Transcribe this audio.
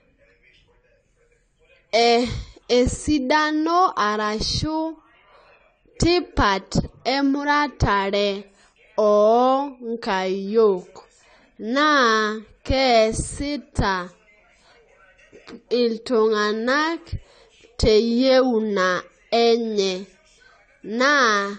esidano arashu tipat emuratare oonkayiook naa keesita iltunganak teyieuna enye naa